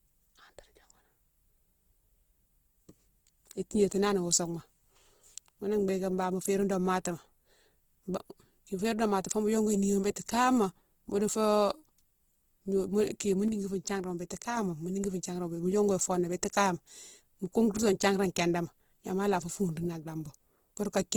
itégnatinani wo souma, ghounné bigué mo férine domatima fo férine domatima fo mo yongou nima biti kama mo dofo mo nigui fo thiagrma biti kama, mo nigui fo thiagrama, mo yongo fona biti kama, mo gontito thiagrane kindéma, gnama la fou fourini a dambou pour ka